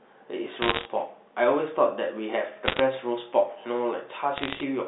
is roast pork I always thought that we have the best roast pork you know like char-siew siew-yoke